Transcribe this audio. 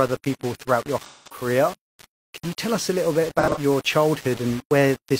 other people throughout your whole career. Can you tell us a little bit about your childhood and where this